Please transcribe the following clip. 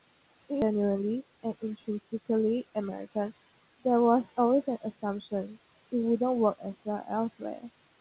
it is genuinely and intrinsically American there was always an assumption it wouldn't work as well elsewhere